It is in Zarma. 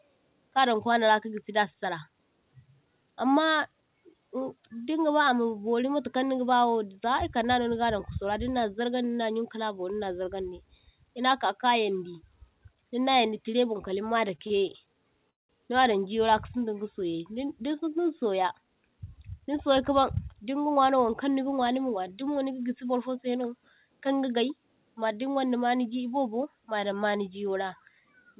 ka dan kwanara ka gi’si da si’sara, amma umm dinga ba ama bori matakaŋ niga ba ho za e kanda no nigadaŋ kusora dinna zargandi ni’na yun kala bori ni’na zargandi, ga nimaka ka yandi dinna yandi tirai bun kala nima dakai nima dan giyora kasintiŋ ka soyea din din sintin soya din soyea kaban. Dinga nwa no wankaŋ niga nwa nima nwa, kummo dinga gi’si burfosai no kan ga’gay ma din gaŋda maniji e bobo madan manijiyowora,